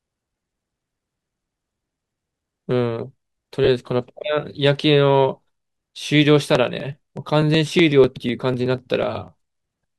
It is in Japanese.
うん。とりあえず、このパン夜景を終了したらね、もう完全終了っていう感じになったら、